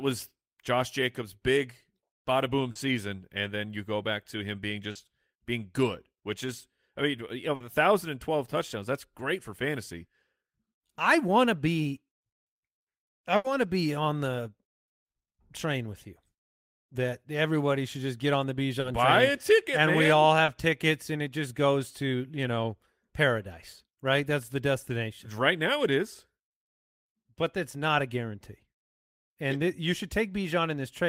was Josh Jacobs' big bada boom season, and then you go back to him being just being good, which is, I mean, you know, the 1012 touchdowns, that's great for fantasy. I want to be, I want to be on the train with you that everybody should just get on the Bijan Buy train. a ticket, and man. we all have tickets, and it just goes to you know paradise, right? That's the destination. Right now, it is, but that's not a guarantee. And it, you should take Bijan in this trade